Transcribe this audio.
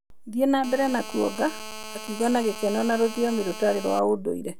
Thiĩ na mbere kũonga", akiuga na gĩkeno na rũthiomi rũtarĩ rwa ndũire.